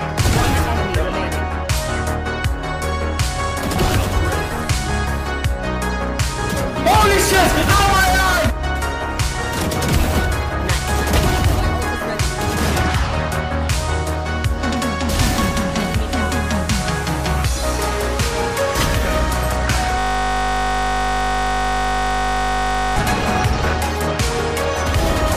I